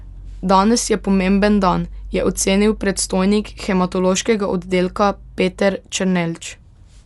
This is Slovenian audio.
Danes je pomemben dan, je ocenil predstojnik hematološkega oddelka Peter Černelč.